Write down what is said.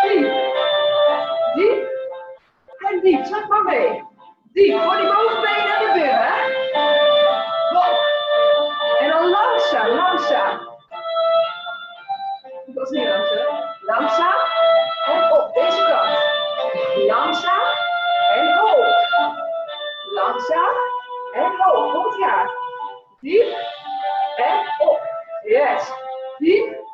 en hoog. Goed ja. Diep en op. Yes. Diep